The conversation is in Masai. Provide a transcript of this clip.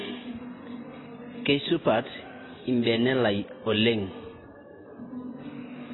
Keisupat lbene lai oleng